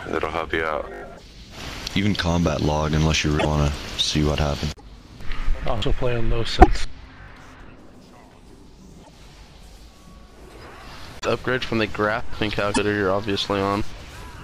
It'll help you out even combat log unless you want to see what happened. Also play on those settings. upgrade from the graphing calculator you're obviously on.